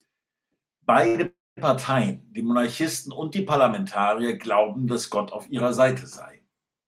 Beide Parteien, die Monarchisten und die Parlamentarier, glauben, dass Gott auf ihrer Seite sei.